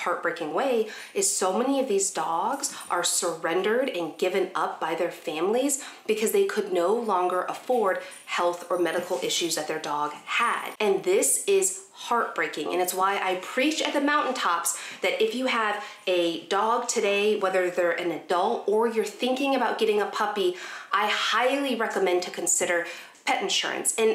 heartbreaking way, is so many of these dogs are surrendered and given up by their families because they could no longer afford health or medical issues that their dog had. And this is heartbreaking. And it's why I preach at the mountaintops that if you have a dog today, whether they're an adult or you're thinking about getting a puppy, I highly recommend to consider pet insurance. And